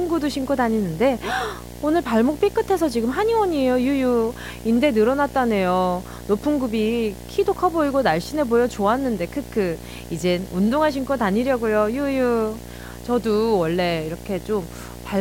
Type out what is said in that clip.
구두 신고 다니는데 헉! 오늘 발목 삐끗해서 지금 한의원이에요, 유유. 인대 늘어났다네요. 높은 굽이 키도 커 보이고 날씬해 보여 좋았는데, 크크. 이젠 운동화 신고 다니려고요, 유유. 저도 원래 이렇게 좀